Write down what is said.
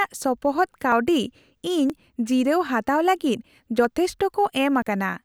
ᱥᱚᱯᱚᱦᱚᱫ ᱠᱟᱹᱣᱰᱤ ᱤᱧ ᱡᱤᱨᱟᱹᱣ ᱦᱟᱛᱟᱣ ᱞᱟᱹᱜᱤᱫ ᱡᱚᱛᱷᱮᱥᱴᱚ ᱠᱚ ᱮᱢ ᱟᱠᱟᱱᱟ ᱾